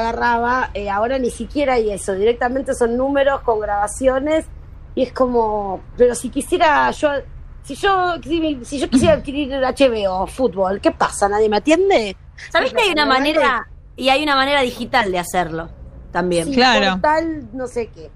agarraba. Eh, ahora ni siquiera hay eso. Directamente son números con grabaciones. Y es como, pero si quisiera yo, si yo, si, yo quisiera adquirir HBO, fútbol, ¿qué pasa? ¿Nadie me atiende? Sabes que hay una manera y hay una manera digital de hacerlo también. claro. tal no sé qué.